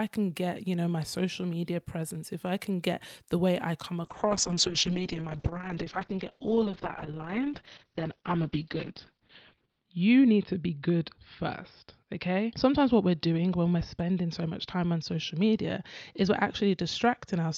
I can get, you know, my social media presence, if I can get the way I come across on social media, my brand, if I can get all of that aligned, then I'm going to be good you need to be good first. Okay. Sometimes what we're doing when we're spending so much time on social media is we're actually distracting